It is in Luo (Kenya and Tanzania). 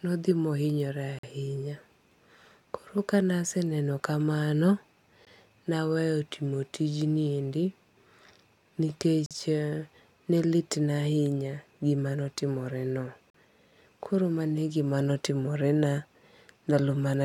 nidhi mohinyore ahinya. Koro ka ne aseneno kamano, ne aweyo timo tijni endi. Nikech ne lit na ahinya gima notimoreno. Koro mano e gima notimorena ndalo mane